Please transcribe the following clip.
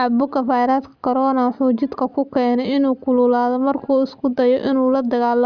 Caabuqa fayraska Corona waxa uu jidhka ku keenaa in uu kululaado marka uu isku dayayo in uu la dagaalamo